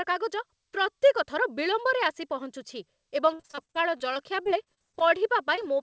ଖବରକାଗଜ ପ୍ରତ୍ୟେକ ଥର ବିଳମ୍ବରେ ଆସି ପହଞ୍ଚୁଛି, ଏବଂ ସକାଳ ଜଳଖିଆ ବେଳେ ପଢ଼ିବା ପାଇଁ ମୋ